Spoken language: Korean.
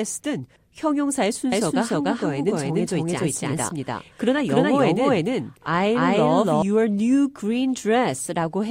드레스든 형용사의 순서가 한국어에는 정해져 있지 않습니다. 그러나 영어에는 I love your new green dress 라고